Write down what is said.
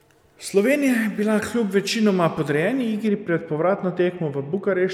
Slovenija je bila kljub večinoma podrejeni igri pred povratno tekmo v Bukarešti